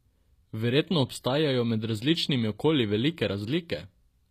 Verjetno obstajajo med različnimi okolji velike razlike?